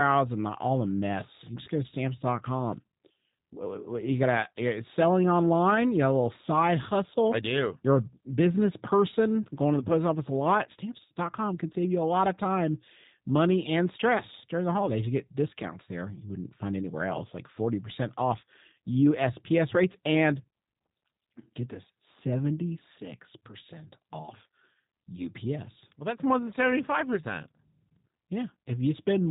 crowds and the, all the mess. You just go to stamps.com. You got a selling online. You got a little side hustle. I do. You're a business person going to the post office a lot. Stamps.com can save you a lot of time, money, and stress during the holidays. You get discounts there you wouldn't find anywhere else, like 40% off USPS rates and get this 76% off UPS. Well, that's more than 75%. Yeah. If you spend